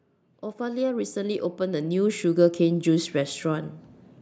Ofelia recently opened A New Sugar Cane Juice Restaurant